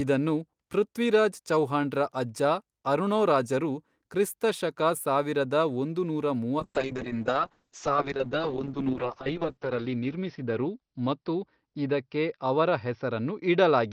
ಇದನ್ನು ಪೃಥ್ವಿರಾಜ್ ಚೌಹಾಣ್ರ ಅಜ್ಜ ಅರುಣೋರಾಜರು ಕ್ರಿಸ್ತ ಶಕ ಸಾವಿರದ ಒಂದು ನೂರಾ ಮೂವತ್ತೈದರಿಂದ ಸಾವಿರದ ಒಂದು ನೂರಾ ಐವತ್ತರಲ್ಲಿ ನಿರ್ಮಿಸಿದರು ಮತ್ತು ಇದಕ್ಕೆ ಅವರ ಹೆಸರನ್ನು ಇಡಲಾಗಿದೆ.